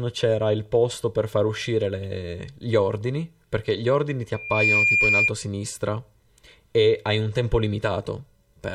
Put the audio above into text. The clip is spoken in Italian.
c'era il posto per far uscire le... gli ordini, perché gli ordini ti appaiono tipo in alto a sinistra e hai un tempo limitato per...